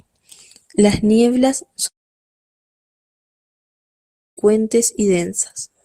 Las nieblas, sobre frecuentes y densas.